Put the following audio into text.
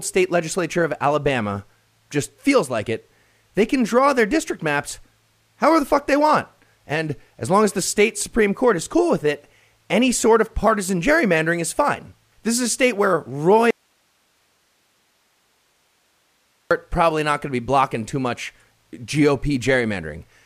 state legislature of Alabama just feels like it, they can draw their district maps however the fuck they want. And as long as the state Supreme Court is cool with it, any sort of partisan gerrymandering is fine. This is a state where Roy Court probably not going to be blocking too much GOP gerrymandering.